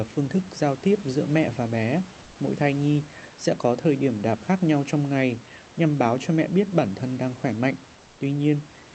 phương thức giao tiếp giữa mẹ và bé. Mỗi thai nhi sẽ có thời điểm đạp khác nhau trong ngày nhằm báo cho mẹ biết bản thân đang khỏe mạnh. Tuy nhiên,